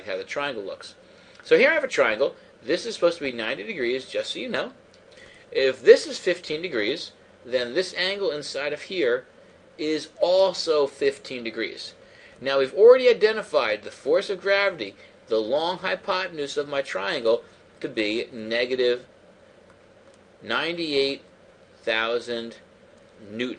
how the triangle looks. So here I have a triangle. This is supposed to be 90 degrees, just so you know. If this is 15 degrees, then this angle inside of here is also 15 degrees. Now we've already identified the force of gravity, the long hypotenuse of my triangle, to be negative 98,000 newtons.